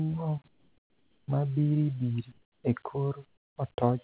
mabiribiri e kor hotoch